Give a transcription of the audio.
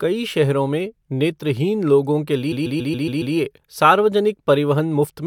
कई शहरों में नेत्रहीन लोगों के लिए सार्वजनिक परिवहन मुफ्त